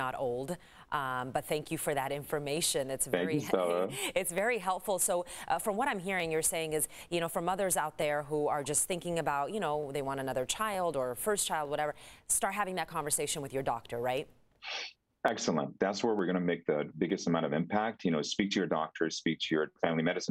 not old, um, but thank you for that information. It's very, it's very helpful. So, uh, from what I'm hearing, you're saying is, you know, for mothers out there who are just thinking about, you know, they want another child or first child, whatever, start having that conversation with your doctor, right? Excellent. That's where we're going to make the biggest amount of impact. You know, speak to your doctor, speak to your family medicine